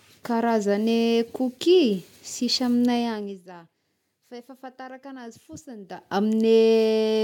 Karazagne cookies, sisy amignay agny iza fa e fahafantarako agn'azy fosigny da amin'gne